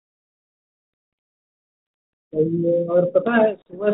सही है और पता है सुबह